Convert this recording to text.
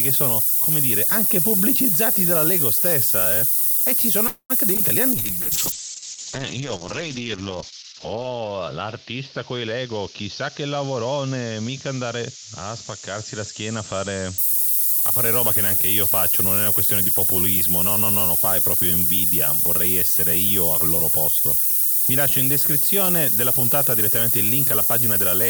che sono, come dire, anche pubblicizzati dalla Lego stessa, eh? E ci sono anche degli italiani lì in mezzo. Eh, io vorrei dirlo. Oh, l'artista coi Lego, chissà che lavorone, mica andare a spaccarsi la schiena a fare a fare roba che neanche io faccio, non è una questione di populismo, no, no, no, no, qua è proprio invidia, vorrei essere io al loro posto. Vi lascio in descrizione della puntata direttamente il link alla pagina della Lego